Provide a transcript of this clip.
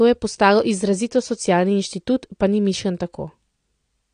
je postal izrazito socialni inštitut, pa ni mišljen tako.